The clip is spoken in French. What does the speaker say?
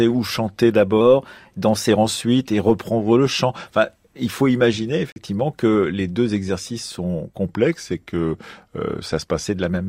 ou chanter d'abord, danser ensuite et reprendre le chant il faut imaginer effectivement que les deux exercices sont complexes et que euh, ça se passait de la même